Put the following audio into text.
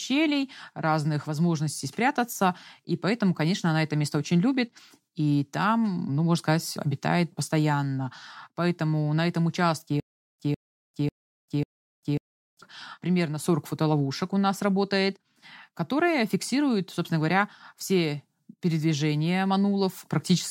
ущелий, разных возможностей спрятаться, и поэтому, конечно, она это место очень любит и там, ну, можно сказать, обитает постоянно. Поэтому на этом участке примерно 40 фотоловушек у нас работает которые фиксируют, собственно говоря, все передвижения манулов практически